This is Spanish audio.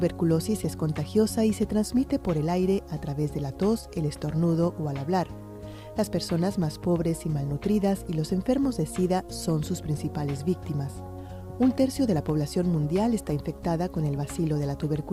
tuberculosis es contagiosa y se transmite por el aire a través de la tos, el estornudo o al hablar. Las personas más pobres y malnutridas y los enfermos de SIDA son sus principales víctimas. Un tercio de la población mundial está infectada con el bacilo de la